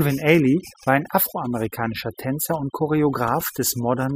Alvin Ailey war ein afroamerikanischer Tänzer und Choreograf des Modern